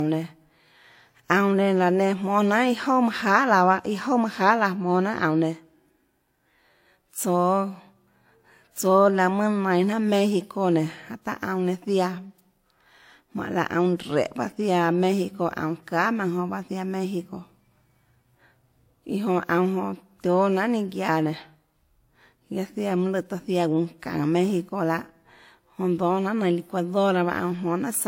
juánhã jnanà guiohà iã nenã nonê guiohà lahê mánhå juanê jnanâ nenã guiohà tùhå joà guiohà aunå nenã aunå nenã laå nenã jmónâ jnanhà iâ jouà manã jahà laã bahâ iâ jouà manã jahà laã jmónâ jnanhà aunå nenã tsoå tsoå laå mønã nainhå jnanà mexico nénå taã aunå nenã ziaã jmánhå laã aunå réhå bahâ ziaã mexico aunå çahà jonã bahã ziaã mexico iã jonã aunå jonã tióâ jnanhà ninâ guiaå nénå guiaâ ziaã mønã lùã taã ziaã guunå çaùnå mexico lahâ jonã dónâ jnanhà nainhå licuadora jonã jmónâ jnanhà